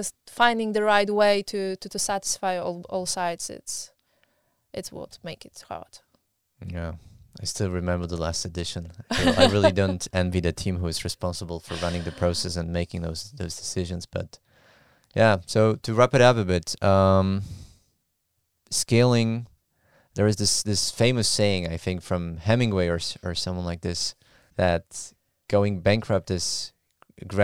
just finding the right way to to, to satisfy all, all sides. It's it's what makes it hard. Yeah. I still remember the last edition. I really don't envy the team who is responsible for running the process and making those those decisions. But yeah, so to wrap it up a bit, um, scaling. There is this this famous saying I think from Hemingway or or someone like this that going bankrupt is